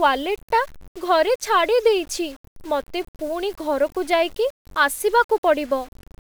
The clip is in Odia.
ୱାଲେଟ୍‌ଟା ଘରେ ଛାଡ଼ି ଦେଇଛି । ମତେ ପୁଣି ଘରକୁ ଯାଇକି ଆସିବାକୁ ପଡ଼ିବ ।